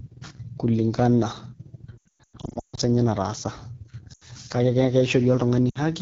kulingana omokoso enye nataasa, kake kishori oltung'ani haki